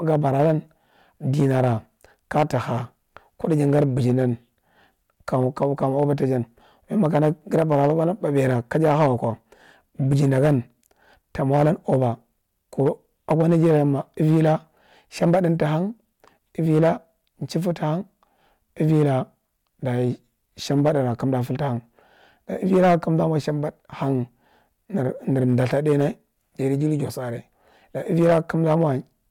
bara lan danara kaga ta ha kuɗa ja ngadi baji ndan makana gada bara lan ɓaɓaira kaje ha wakwa, baji nda gan ta mwa lan oba, kuru akwa najeriyan ma ava shambaɗan ta hang, avi la nchifan ta hang, avi la dayi shamba kamala fai to hang. Abira kamda mwa shambad hang har ndaltha dainya, jado jiri jos are, dayi avira kamda mwa…